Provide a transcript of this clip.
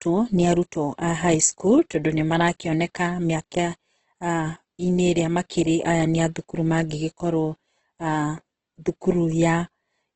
nĩ arutwo a high school tondũ nĩ marakĩoneka mĩaka inĩ ĩrĩa makĩrĩ aya nĩ arutwo mangĩkorwo thukuru